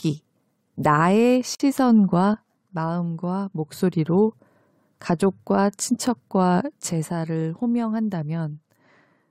나의 시선과 마음과 목소리로 가족과 친척과 제사를 호명한다면,